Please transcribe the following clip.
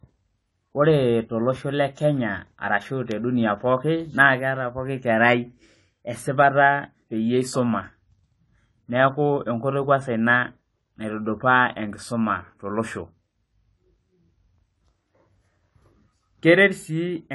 Oree tolosho le Kenya arashu teduniya pookin naa ketaa pooki kerai esipata peyie eisuma neeku enkoitoi kwansa inaa naitudupaa enkisuma tolosho , kereet sii